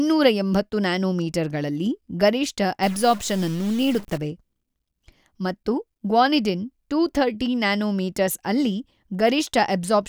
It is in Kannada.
೨೮೦ ನ್ಯಾನೊಮೀಟರ್ ಗಳಲ್ಲಿ ಗರಿಷ್ಠ ಅಬ್ಸರ್ಪ್ ಶನ್ ಅನ್ನು ನೀಡುತ್ತವೆ ಮತ್ತು ಗ್ವಾನಿಡಿನ್ ಟೂತರ್ಟೀ ನ್ಯಾನೊಮೀಟರ್ಸ್ ಅಲ್ಲಿ ಗರಿಷ್ಠ ಅಬ್ಸರ್ಬನ್ಸ್